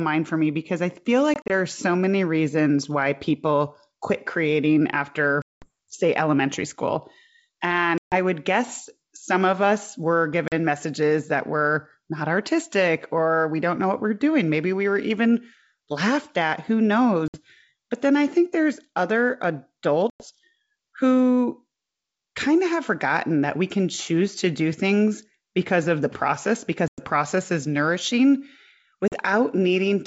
mind for me because I feel like there are so many reasons why people quit creating after, say, elementary school. And I would guess some of us were given messages that were not artistic or we don't know what we're doing. Maybe we were even laughed at. Who knows? But then I think there's other adults who kind of have forgotten that we can choose to do things because of the process, because process is nourishing without needing